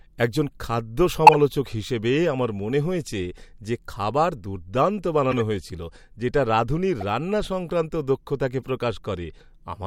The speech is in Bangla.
একজন খাদ্য সমালোচক হিসাবে, আমার মনে হয়েছে যে খাবার দুর্দান্ত বানানো হয়েছিল, যেটা রাঁধুনির রান্না সংক্রান্ত দক্ষতাকে প্রকাশ করে। আমার